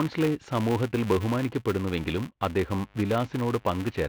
ബോൺസ്ലെ സമൂഹത്തിൽ ബഹുമാനിക്കപ്പെടുന്നുവെങ്കിലും അദ്ദേഹം വിലാസിനോട് പങ്കുചേരാൻ